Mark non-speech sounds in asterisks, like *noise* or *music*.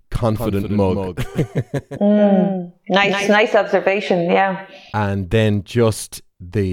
confident mug *laughs* mm, nice nice observation yeah and then just the